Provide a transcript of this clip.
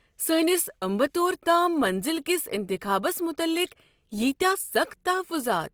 سٲنِس امبتور تام منزل كِس انتخابس متعلق ییتیاہ سخٕت تحفُضات۔